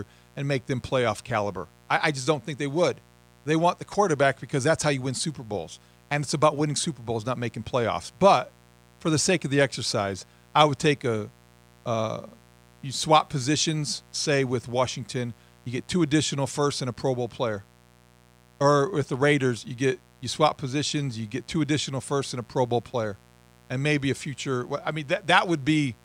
and make them playoff caliber. I, I, just don't think they would. They want the quarterback because that's how you win Super Bowls. And it's about winning Super Bowls, not making playoffs. But for the sake of the exercise, I would take a uh, you swap positions, say with Washington, you get two additional firsts and a Pro Bowl player, or with the Raiders, you get you swap positions, you get two additional firsts and a Pro Bowl player, and maybe a future. I mean that that would be